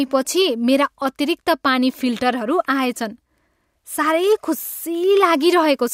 पर्खाइपछि मेरा अतिरिक्त पानी फिल्टरहरू आएछन्। साह्रै खुसी लागिरहेको